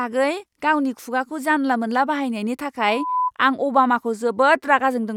बागै गावनि खुगाखौ जानला मोनला बाहायनायनि थाखाय आं अबामाखौ जोबोद रागा जोंदोंमोन!